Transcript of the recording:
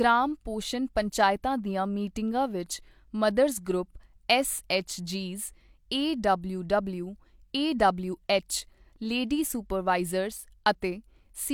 gram ਪੋਸ਼ਣ ਪੰਚਾਇਤਾਂ ਦੀਆਂ ਮੀਟਿੰਗਾਂ ਵਿੱਚ ਮਦਰਜ਼ ਗਰੁੱਪ, ਐੱਸਐੱਚਜੀਜ਼, ਏਡਬਲਿਊਡਬਲਿਊ, ਏਡਬਲਿਊਐੱਚ, ਲੇਡੀ ਸੁਪਰਵਾਈਜ਼ਰ ਅਤੇ